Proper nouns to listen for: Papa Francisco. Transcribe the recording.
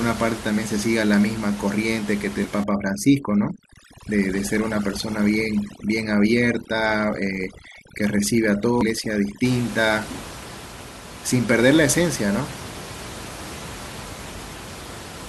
una parte también se siga la misma corriente que el Papa Francisco, ¿no? De, de ser una persona bien, bien abierta, eh, que recibe a todos, iglesia distinta, sin perder la esencia, ¿no?